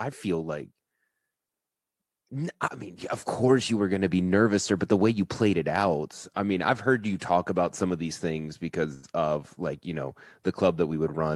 I feel like I mean, of course you were going to be nervous, but the way you played it out, I mean, I've heard you talk about some of these things because of like, you know, the club that we would run